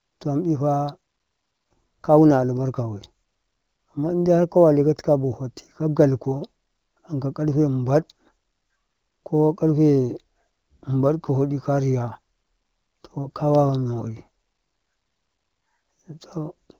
Amɓita ka wun albarkabai, amma dai ka wale katika bo fati ka galko an ka karife mubad ko karfe ambad ka wadi kariya kawu mame